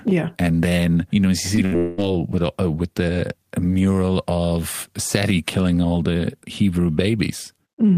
Yeah. And then you know you see the wall with uh, with the mural of Seti killing all the Hebrew babies,